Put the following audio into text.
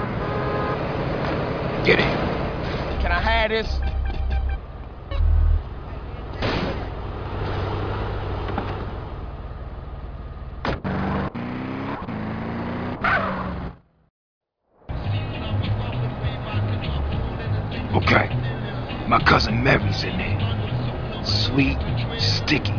My cousin Mary's in there. Sweet, sticky,